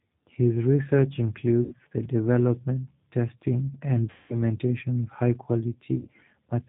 His research includes the development, testing and documentation of high-quality